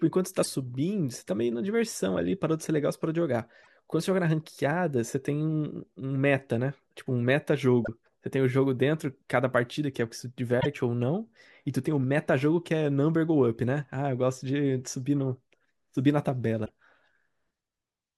enquanto você tá subindo, você tá meio na diversão ali, parou de ser legal, você parou de jogar. Quando você joga na ranqueada, você tem um, um meta, né? Tipo, um meta-jogo. Você tem o jogo dentro, cada partida, que é o que se diverte ou não. E tu tem o meta-jogo, que é number go up, né? Ah, eu gosto de, de subir, no, subir na tabela.